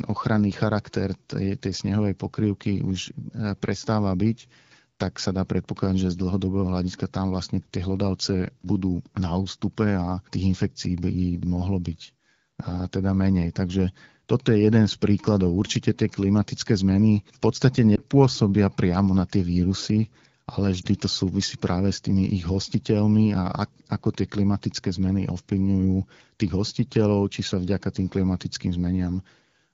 ochranný charakter tej, tej snehovej pokrývky už e, prestáva byť, tak sa dá predpokladať, že z dlhodobého hľadiska tam vlastne tie hlodavce budú na ústupe a tých infekcií by mohlo byť a teda menej. Takže toto je jeden z príkladov. Určite tie klimatické zmeny v podstate nepôsobia priamo na tie vírusy, ale vždy to súvisí práve s tými ich hostiteľmi a ako tie klimatické zmeny ovplyvňujú tých hostiteľov, či sa vďaka tým klimatickým zmeniam